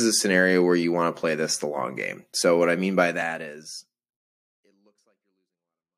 is a scenario where you want to play this the long game. So what I mean by that is it looks like you're losing a lot of money